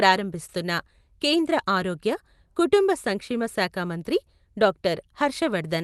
ప్రారంభిస్తున్న కేంద్ర ఆరోగ్య, కుటుంబ సంక్షేమ శాఖామంత్రి డాక్టర్ హర్షవర్ధన్.